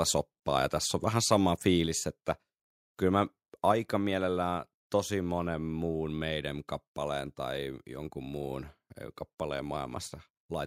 soppaa. Ja tässä on vähän sama fiilis, että kyllä mä aika mielellään tosi monen muun meidän kappaleen tai jonkun muun kappaleen maailmassa laitan